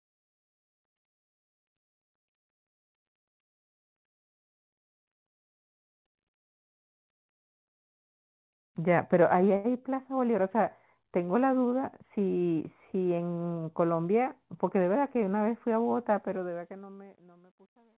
Ya, pero ahí hay Plaza Bolívar. O sea, tengo la duda si, si en Colombia, porque de verdad que una vez fui a Bogotá, pero de verdad que no me, no me puse a ver